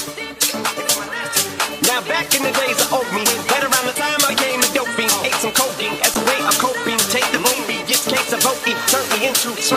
Now back in the days of old me, right around the time I became a dope fiend, ate some cocaine as a way of coping. Take the movie, just case of turn me into smelly